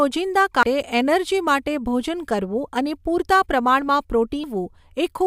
રોજિંદા કામ માટે ઍનર્જી માટે ભોજન કરવું અને પૂરતા પ્રમાણમાં પ્રોટિન મેળવવું એ